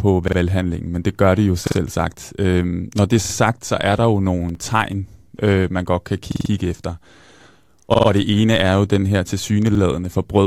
på valghandlingen, men det gør det jo selv sagt. Øh, når det er sagt, så er der jo nogle tegn, øh, man godt kan kigge efter. Og det ene er jo den her tilsyneladende forbrødring